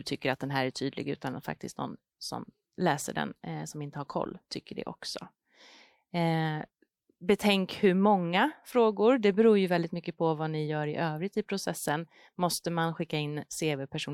tycker att den här är tydlig utan faktiskt någon som läser den eh, som inte har koll tycker det också. Eh, betänk hur många frågor, det beror ju väldigt mycket på vad ni gör i övrigt i processen. Måste man skicka in CV, personligt